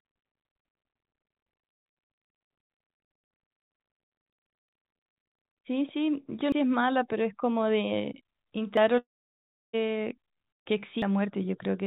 Sí, sí, yo no si es mala, pero es como de intentar que, que existe la muerte. Yo creo que